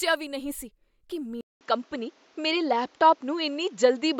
ਵੀ ਨਹੀਂ ਸੀ ਕੀ ਮੇਰੀ ਕੰਪਨੀ ਮੇਰੇ ਲੈਪਟਾਪ ਨੂੰ ਇੰਨੀ ਜਲਦੀ